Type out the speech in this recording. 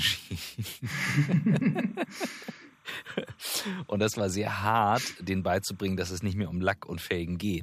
entschieden. und das war sehr hart, denen beizubringen, dass es nicht mehr um Lack und Felgen geht.